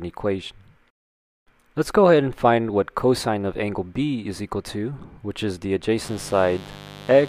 equation. Let's go ahead and find what cosine of angle B is equal to, which is the adjacent side